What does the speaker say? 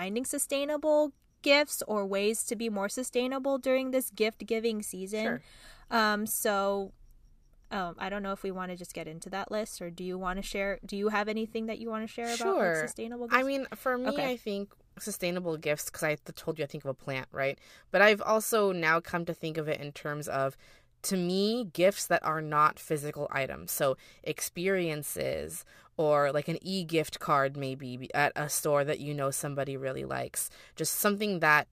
finding sustainable gifts or ways to be more sustainable during this gift giving season. Sure. Um, so um, I don't know if we want to just get into that list or do you want to share? Do you have anything that you want to share sure. about like, sustainable gifts? I mean, for me, okay. I think sustainable gifts, because I told you I think of a plant, right? But I've also now come to think of it in terms of to me, gifts that are not physical items. So experiences or like an e gift card, maybe at a store that you know somebody really likes. Just something that